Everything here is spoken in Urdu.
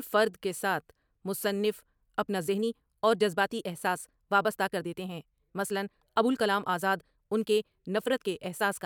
فرد کے ساتھ مصنف اپنا ذہنی اور جذباتی احساس وابستہ کر دیتے ہیں مثلاً ابولکلام آزاد اُن کے نفرت کے احساس کا